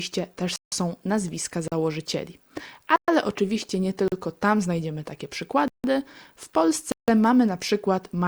też są nazwiska założycieli. Ale oczywiście nie tylko tam znajdziemy takie przykłady. W Polsce mamy na przykład